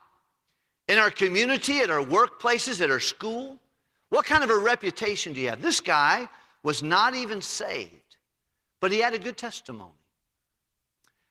In our community, at our workplaces, at our school? What kind of a reputation do you have? This guy was not even saved, but he had a good testimony.